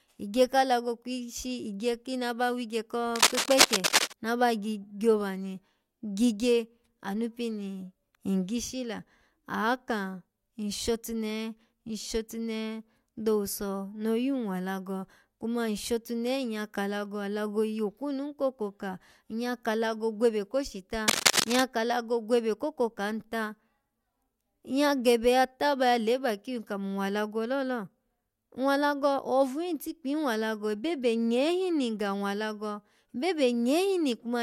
igye ka alago kwishi-igye kini aba wigye ko-kikpikye naba gyi-gyoba ni, gyigye anu pini ngyishi la ahaka, nshotunehe, nshotunehe do owuso no yun wa alago kuma nshotunehe nyya ka alago, alago yokunun ko koka nyya ka alago gwebe kashi ta, nyya ka alago gwebe ko koka nu ta nyya gebe ya tyaba ya leba kiyun mun wa algo lo lo nwwa alago ohobun, itikpin wa alago gebebenye hin nin ga nwwa alago ebebenye him ni. Kuma